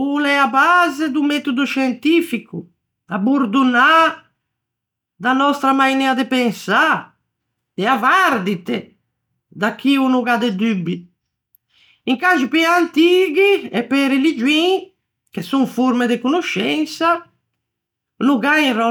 O l'é a base do metodo scientifico, a bordonnâ da nòstra mainea de pensâ, e avvardite da chi no gh'à de dubbi. Incangio pe-i antighi, e pe-e religioin, che son forme de conoscensa, no gh'à un ròllo